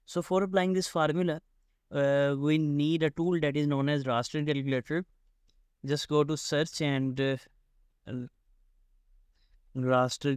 So for applying this formula, uh, we need a tool that is known as raster calculator just go to search and uh, raster